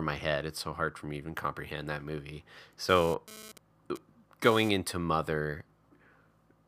my head. It's so hard for me to even comprehend that movie. So going into Mother,